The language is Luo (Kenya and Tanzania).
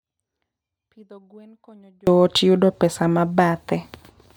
joot yudo pesa mabathe.